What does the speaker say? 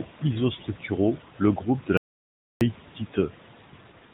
isostructuraux le groupe de la thortveitite.